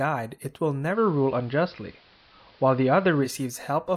guide, it will never rule unjustly while the other receives help of